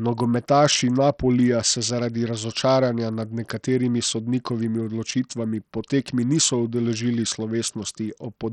Nogometaši Napolija se zaradi razočaranja nad nekaterimi sodnikovimi odločitvami po tekmi niso udeležili slovesnosti ob